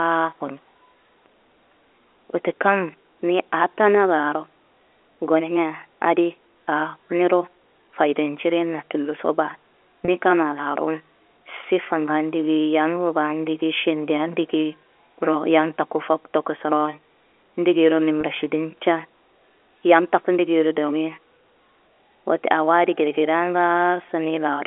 kadaa kuro. Wote kam ni aa tana laaro gonima adiyi aa niro fadencirinna tulloso baa, ni kamma larun sifanga ndegeyi, yamngu baa ndegeyi, šendeya ndegeyiro yam taku fokto kosorowo, ndegeyiro nimrašidinca, yam taku ndegeyiro dowuyin. Wote awo adi gedegedea ngaaso niyi